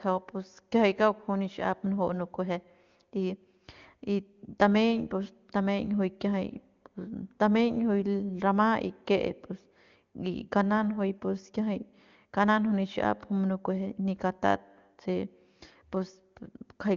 pus kiajay kauk juy nixiap munuju'u nukueje y y tameiñ pus tameiñ juy kiajay tameiñ juy rama y k'e y pus kanan juy pus kanan juy nixiap munukueje ni katat se pus kjay